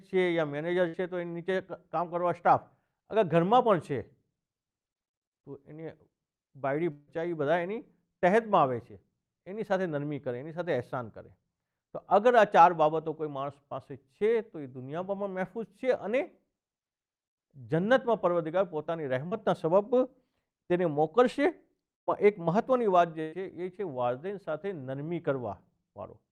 છે યા મેનેજર છે તો એની નીચે કામ કરવા સ્ટાફ અગર ઘરમાં પણ છે તો એની બાયડી બચ્ચા એ બધા એની તહેતમાં આવે છે એની સાથે નરમી કરે એની સાથે અહેસાન કરે તો અગર આ ચાર બાબતો કોઈ માણસ પાસે છે તો એ દુનિયામાં પણ મહેફૂઝ છે અને જન્નતમાં પર્વદિગાર પોતાની રહેમતના સબબ તેને મોકલશે આમાં એક મહત્ત્વની વાત જે છે એ છે વાલદેન સાથે નરમી કરવા વાળો